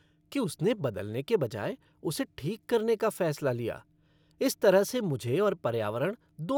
कि उसने बदलने के बजाय उसे ठीक करने का फैसला लिया। इस तरह से मुझे और पर्यावरण, दोनों